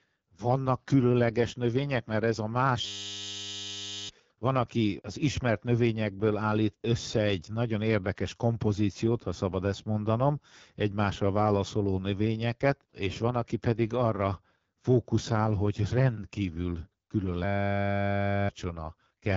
vannak különleges növények, mert ez a másik van, aki az ismert növényekből állít össze egy nagyon érdekes kompozíciót, ha szabad ezt mondanom, egymásra válaszoló növényeket, és van, aki pedig arra fókuszál, hogy rendkívül különleges tartson a